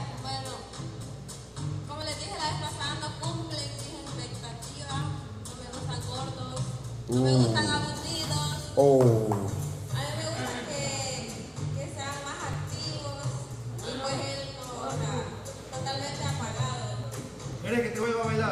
bueno, como les dije la vez pasada, no cumple mis expectativas. No me gustan gordos. No me uh. gustan los... Oh. A mí me gusta que, que sean más activos y pues él no, o sea, totalmente apagado. ¿Quieres que te voy a bailar?